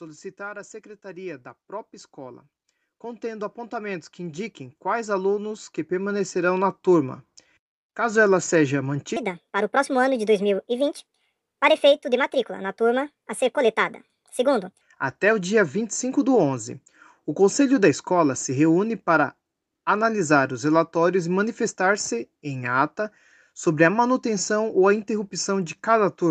solicitar à secretaria da própria escola, contendo apontamentos que indiquem quais alunos que permanecerão na turma. Caso ela seja mantida para o próximo ano de 2020, para efeito de matrícula na turma a ser coletada. Segundo, até o dia 25 do 11. O conselho da escola se reúne para analisar os relatórios e manifestar-se em ata sobre a manutenção ou a interrupção de cada